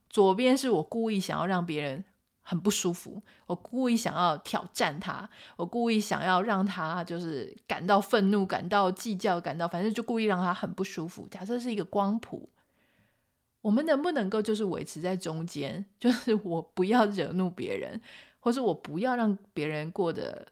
左边是我故意想要让别人。很不舒服，我故意想要挑战他，我故意想要让他就是感到愤怒、感到计较、感到反正就故意让他很不舒服。假设是一个光谱，我们能不能够就是维持在中间？就是我不要惹怒别人，或是我不要让别人过得